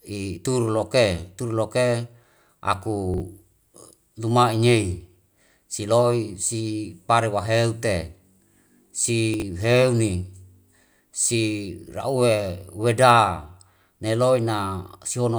ituru loke, turu loke aku numa inye'i siloi si pare waheu te si heuni, si rau we weda neloi na sihono